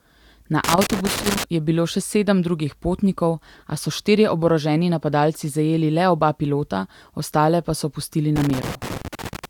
Na avtobusu je bilo še sedem drugih potnikov, a so štirje oboroženi napadalci zajeli le oba pilota, ostale pa so pustili na miru.